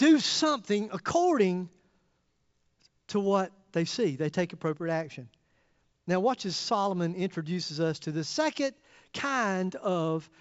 do something according to what they see. They take appropriate action. Now, watch as Solomon introduces us to the second kind of,